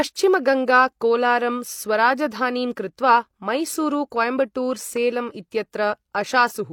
पश्चिमगङ्गाः कोलारं स्वराजधानीं कृत्वा मैसूरु, कोयम्बटूर, सेलम् इत्यत्र अशासुः।